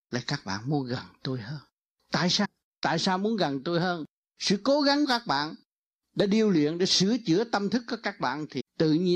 là các bạn muốn gần tôi hơn tại sao tại sao muốn gần tôi hơn sự cố gắng các bạn để điêu luyện để sửa chữa tâm thức của các bạn thì tự